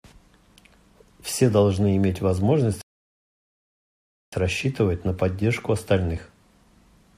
Все должны иметь возможность рассчитывать на поддержку остальных.